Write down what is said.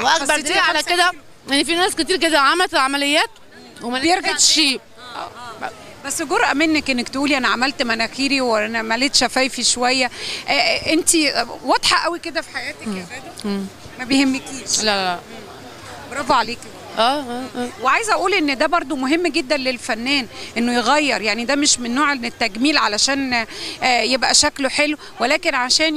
واكبر دليل على كده يعني في ناس كتير كده عملت عمليات وما شيء آه، آه. بس جرأة منك انك تقولي انا عملت مناخيري وانا مليت شفايفي شويه آه، انت واضحه قوي كده في حياتك يا غاده ما بيهمكيش لا لا برافو عليكي آه،, اه اه وعايزه اقول ان ده برده مهم جدا للفنان انه يغير يعني ده مش من نوع التجميل علشان آه، يبقى شكله حلو ولكن عشان